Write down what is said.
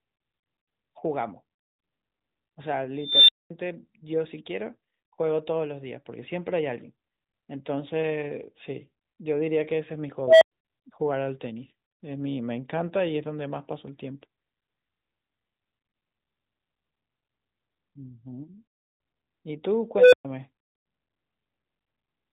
jugamos. O sea, literalmente yo si quiero, juego todos los días porque siempre hay alguien. Entonces, sí, yo diría que ese es mi hobby, jugar al tenis. Es mi, me encanta y es donde más paso el tiempo. Ujú. Y tú, cuéntame,